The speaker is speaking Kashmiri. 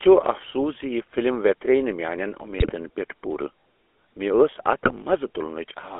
چھٗ افسوس ز یہ فلم وٗترییہ نہٕ میانین امیدن پیٹھ پوُرٕ۔ مےٚ ٲس اتھ مزٕ تٗلنٕچ